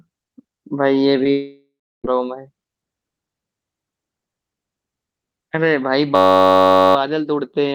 भाई ये भी रहा हूं मैं अरे भाई बादल तो उड़ते हैं